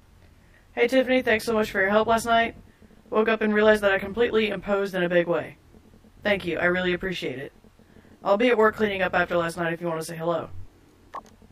Hey, Tiffany. Thanks so much for your help last night. Woke up and realized that I completely imposed in a big way. Thank you. I really appreciate it. I'll be at work cleaning up after last night if you want to say hello.